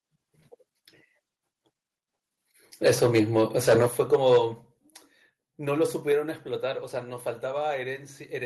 Eso mismo, o sea, no fue como, no lo supieron explotar, o sea, nos faltaba herencia,